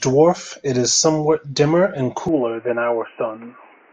dwarf it is somewhat dimmer and cooler than our Sun.